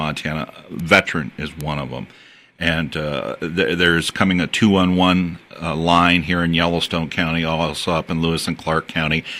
Montana, veteran is one of them. And uh, th- there's coming a two on one uh, line here in Yellowstone County, also up in Lewis and Clark County,